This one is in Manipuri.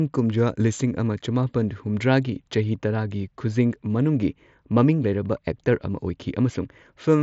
ꯏꯪ ꯀꯨꯝꯖꯥ ꯂꯤꯁꯤꯡ ꯑꯃ ꯆꯃꯥꯄꯟ ꯍꯨꯝꯗ꯭ꯔꯥꯒꯤ ꯆꯍꯤ ꯇꯔꯥꯒꯤ ꯈꯨꯖꯤꯡ ꯃꯅꯨꯡꯒꯤ ꯃꯃꯤꯡ ꯂꯩꯔꯕ ꯑꯦꯛꯇꯔ ꯑꯃ ꯑꯣꯏꯈꯤ ꯑꯃꯁꯨꯡ